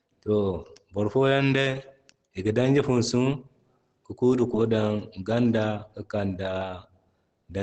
To boro foyan day iga danji funsu ka kuuduko dake ka kanda ki kande